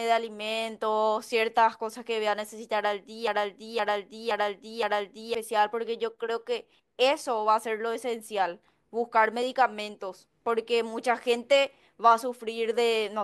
de alimentos, ciertas cosas que voy a necesitar al día especial, porque yo creo que eso va a ser lo esencial, buscar medicamentos, porque mucha gente va a sufrir de, no